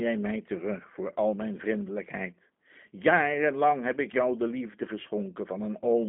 jij mij terug voor al mijn vriendelijkheid. Jarenlang heb ik jou de liefde geschonken van een oom.